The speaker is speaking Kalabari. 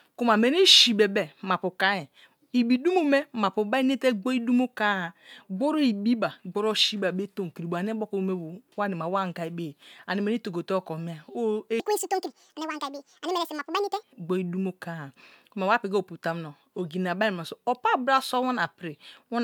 kuma weni si̱ bebe mapu koi bi dumo me mapu bai mate glori chimo koa glootibo ubiba glootibo si̱ ba be tomkiri ane motru nu mo bo wani ma na-a wana wa ani weni angai be ye tigote oko mie own ekwensu tomkin ane wa angai beye aue me evesi mapu i bai inate gooi humo troa-a kuma wa piti opu lamuno ogena bai wiunoso opa bta sua pri, wana